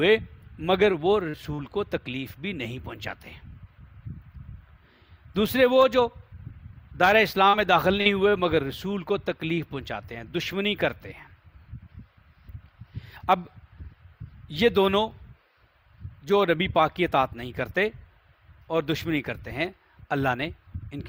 हुए मगर वो रसूल को तकलीफ़ भी नहीं पहुंचाते दूसरे वो जो दायरा इस्लाम में दाखिल नहीं हुए मगर रसूल को तकलीफ़ पहुँचाते हैं दुश्मनी करते हैं अब ये दोनों जो रबी पाक की अतात नहीं करते और दुश्मनी करते हैं अल्लाह ने इनके